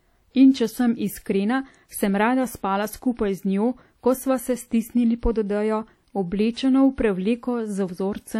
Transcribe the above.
In če sem iskrena, sem rada spala skupaj z njo, ko sva se stisnili pod odejo, oblečeno v prevleko z vzorcem